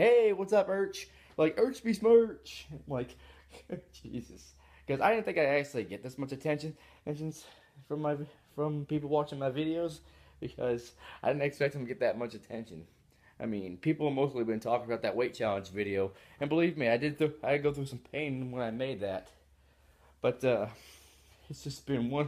"Hey, what's up, Urch?" Like Urch be smirch. Like Jesus, because I didn't think I actually get this much attention from my from people watching my videos because I didn't expect them to get that much attention. I mean, people have mostly been talking about that weight challenge video, and believe me, I did. Th- I go through some pain when I made that, but uh, it's just been one